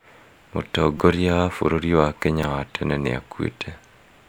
Mũtongoria wa bũrũri wa Kenya wa tene nĩakuĩte